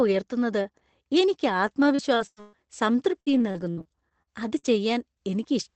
ഉയർത്തുന്നത് എനിക്ക് ആത്മവിശ്വാസവും സംതൃപ്തിയും നൽകുന്നു. അത് ചെയ്യാൻ എനിക്ക്